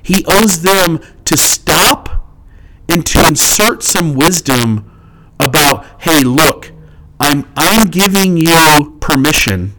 he owes them to stop and to insert some wisdom about, hey, look, I'm, I'm giving you permission